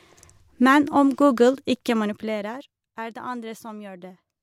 Men om Google ikke manipulerer, er det andre som gjør det.